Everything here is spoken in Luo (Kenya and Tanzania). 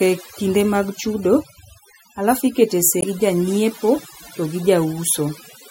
e kinde mag chudo alafu ikete seii gi janyiepo gi jauso